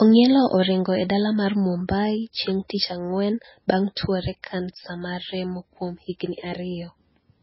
Ong`ielo orengo e dala mar Mumbai chieng` tich Ang`wen bang` tuore kansa mar remo kuom higni ariyo